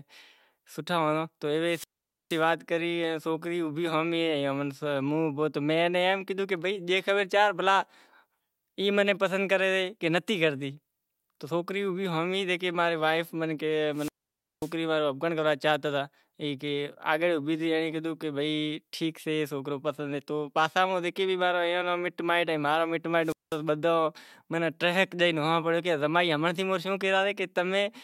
سوٹھو لاگتو تو میں کیدہو ڈے خبر چار ای منیں پسند کرے سے جاں نتھی کرتی۔ تو سوکری اوبھی ہومہیں منیں کہے کہ ٹھیک سے سوکرو پسند سے تو ہاراں ٹہک ڈئی کہیو کہ جمائی تھئی گیو۔